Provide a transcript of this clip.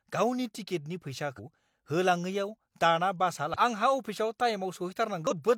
गावनि टिकेटनि फैसाखौ होलाङैआव दाना बासआ आंहा अफिसआव टाइमआव सौहैथारनांगौ, जोबोद